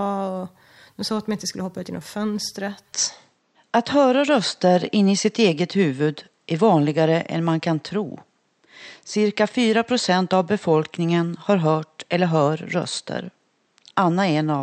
var. Och de sa mig att jag skulle hoppa ut genom fönstret. Att höra röster in i sitt eget huvud är vanligare än man kan tro. Cirka 4 av befolkningen har hört eller hör röster. Anna är en av